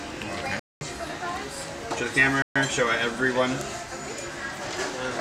Show the camera. Show everyone